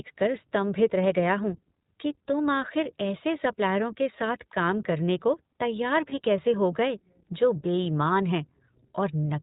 कर स्तंभित रह गया हूँ कि तुम आख़िर ऐसे सप्लायरों के साथ काम करने को तैयार भी कैसे हो गए जो बेईमान हैं और